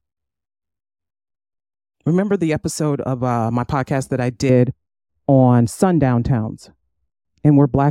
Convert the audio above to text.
Remember the episode of uh, my podcast that I did on sundown towns and where black